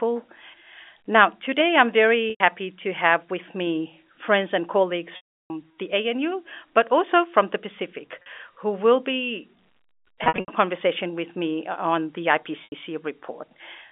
people. Now, today I'm very happy to have with me friends and colleagues from the ANU, but also from the Pacific, who will be having a conversation with me on the IPCC report.